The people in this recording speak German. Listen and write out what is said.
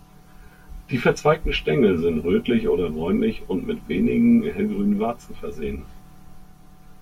Die verzweigten Stängel sind rötlich oder bräunlich und mit wenigen hellgrünen Warzen versehen.